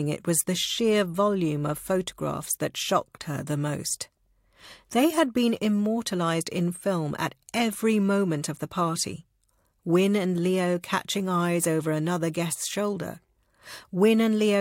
it was the sheer volume of photographs that shocked her the most. They had been immortalized in film at every moment of the party. Wynne and Leo catching eyes over another guest's shoulder. Wynne and Leo